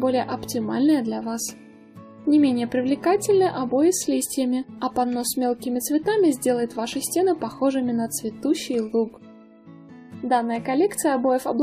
наиболее оптимальное для вас. Не менее привлекательны обои с листьями, а панно с мелкими цветами сделает ваши стены похожими на цветущий луг. Данная коллекция обоев